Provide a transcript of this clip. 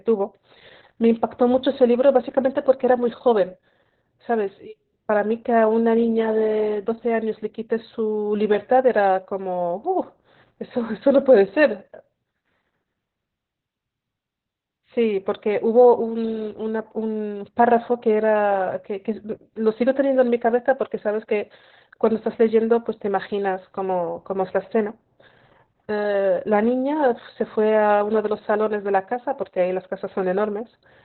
tuvo. Me impactó mucho ese libro básicamente porque era muy joven. ¿Sabes? Y para mí que a una niña de 12 años le quites su libertad era como, "Uh, eso, eso no puede ser. Sí, porque hubo un, una- un párrafo que era, que, que es- lo sigo teniendo en mi cabeza porque sabes que cuando estás leyendo pues te imaginas cómo, cómo es la escena. Eh, la niña se fue a uno de los salones de la casa, porque ahí las casas son enormes,